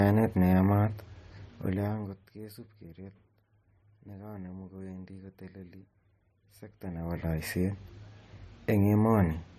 kayanet ne yamat ole angot kesup kereet ne kanemu kowendi koteleli sekta nebo loiseet eng emoni